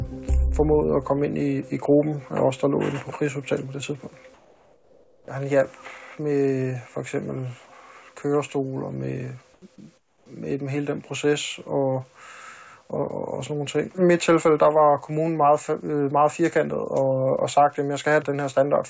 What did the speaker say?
formåede at komme ind i, i gruppen af os, der lå inde på Krigshospitalet på det tidspunkt. Han hjalp med for eksempel kørestol og med, med, med hele den proces, og og, og sådan nogle ting. I mit tilfælde, der var kommunen meget, øh, meget firkantet og, og sagt, at jeg skal have den her standard